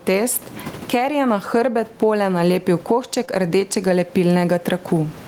test, ker je na hrbet pole nalepil košček rdečega lepilnega traku.